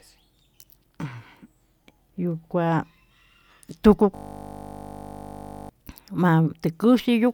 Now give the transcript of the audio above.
yukua tuku kua ma t+kuxi